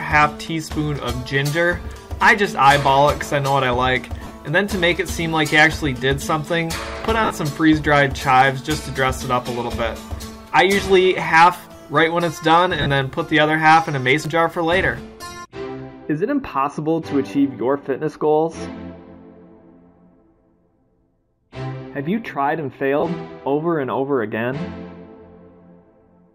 half teaspoon of ginger. I just eyeball it because I know what I like. And then to make it seem like he actually did something, put on some freeze-dried chives just to dress it up a little bit. I usually eat half right when it's done and then put the other half in a mason jar for later. Is it impossible to achieve your fitness goals? Have you tried and failed over and over again?